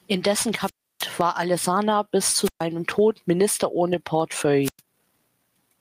In dessen war Alesana bis zu seinem Tod Minister ohne Portefeuille.